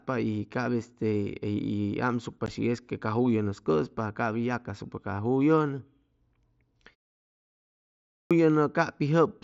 y y cap este hʉy hʉy amsucpa shi es que ca juyʉnʉ hʉy cʉspa a cap hʉy ya casucpa ca juyʉnʉ juyʉnʉ cap pi